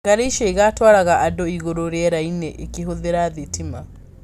Ngari icio ĩgatwaraga andũ igũrũ rĩera-inĩ ikĩhũthĩra thitima.